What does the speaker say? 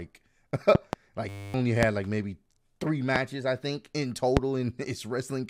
like like only had like maybe three matches, I think, in total in his wrestling